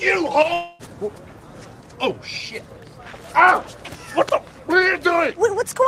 you, Hulk! Oh, shit. Ow! What the? What are you doing? Wait, what's going